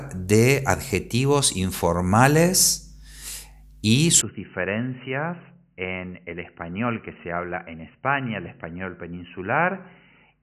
de adjetivos informales y sus diferencias en el español que se habla en España, el español peninsular,